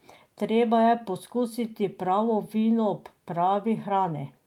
Treba je pokusiti pravo vino ob pravi hrani.